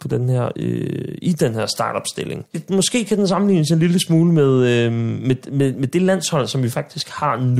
på den her, øh, i den her startopstilling måske kan den sammenlignes en lille smule med, øh, med, med, med det landshold, som vi faktisk har nu.